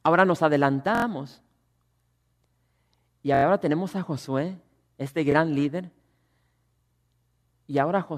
Ahora nos adelantamos. Y ahora tenemos a Josué, este gran líder. Y ahora